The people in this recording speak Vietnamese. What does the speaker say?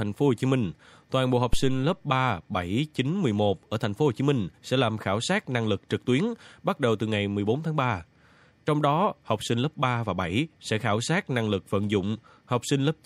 Thành phố Hồ Chí Minh, toàn bộ học sinh lớp 3, 7, 9, 11 ở Thành phố Hồ Chí Minh sẽ làm khảo sát năng lực trực tuyến bắt đầu từ ngày 14 tháng 3. Trong đó, học sinh lớp 3 và 7 sẽ khảo sát năng lực vận dụng, học sinh lớp